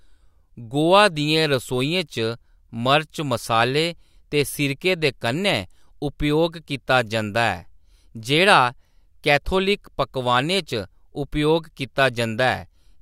च गोआ दियें रसोइयें च मर्च, मसाले ते सिरके दे कन्नै उपयोग कीता जंदा ऐ, जेह्‌‌ड़ा कैथोलिक पकवानें च उपयोग कीता जंदा ऐ,